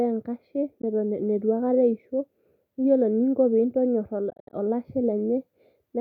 paa enkashe nitu aikata eisho niyilo eninko pintonyor olashe lenye .